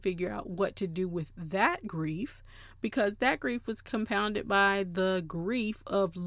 figure out what to do with that grief because that grief was compounded by the grief of